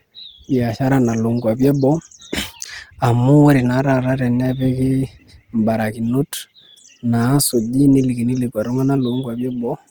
biashara nalo nkuapi eboo amu ore naa taata tenepiki mbarakinot naasuji nelikini lekua tung'anak loonkuapi eboo